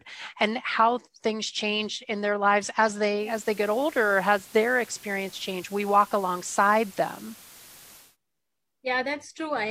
and how things change in their lives as they as they get older has their experience change. We walk alongside them. Yeah, that's true. I